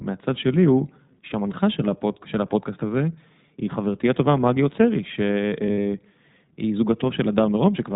מהצד שלי, הוא שהמנחה של, הפוד, של הפודקאסט הזה, היא חברתי הטובה מגי עוצרי, שהיא אה, זוגתו של הדר מרום, שכבר